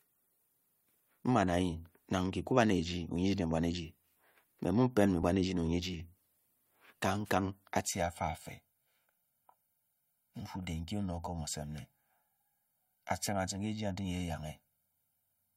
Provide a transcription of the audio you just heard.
e'man anyi nanang kyi ku' banét eji nang mbe onyi-ji. wé mu pem ne onyi ji ke-bwan eji kang-kang a'ci a'tee n'fu dé nki onet o'kó mé ocet me. aciring ke eji kantak nyi eyange